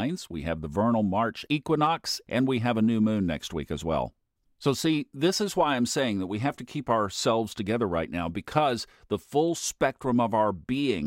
signs. We have the vernal March equinox and we have a new moon next week as well. So, see, this is why I'm saying that we have to keep ourselves together right now because the full spectrum of our being